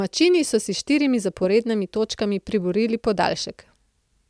Domačini so si s štirimi zaporednimi točkami priborili podaljšek.